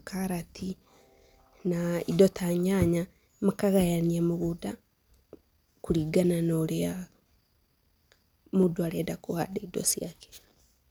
karati, na indo ta nyanya, makagania mũgũnda, kũringana na ũrĩa, mũndũ arenda kuhanda indo ciake.